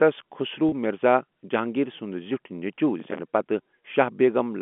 تس، خُسرو مِرزا ،جہانگیر سُنٛد زِیوٗٹھ نیچٖو زینہِ پتہٕ ،شاہ بیگم